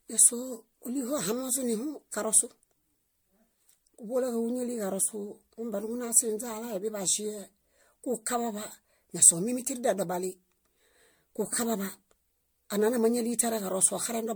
Ñásoo óliho ohamezuni karosu. Kúḃolaġaġuñali karosu nuġumbenuġuna siinźalae, biḃaĵie, kuġukaḃaḃa, ñásoo mimitiri dedobalo, kuġukaḃaḃa, anana máñali tiareġarosu oxarendo